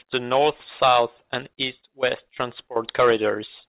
the North-South and East-West transport corridors.